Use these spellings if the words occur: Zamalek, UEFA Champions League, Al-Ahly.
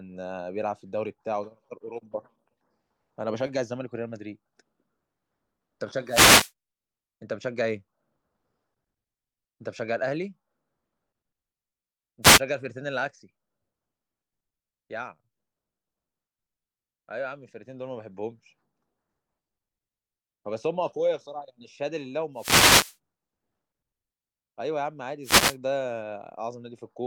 آه، بيلعب في الدوري بتاعه دوري ابطال اوروبا انا بشجع الزمالك وريال مدريد انت بتشجع ايه انت بتشجع ايه انت بتشجع الاهلي انت بتشجع الفرقتين اللي عكسي يا عم. ايوه يا عم الفرقتين دول ما بحبهمش آه، بس هم اقوياء بصراحه يعني الشهاده لله هم اقوياء ايوه يا عم عادي الزمالك ده اعظم نادي في الكون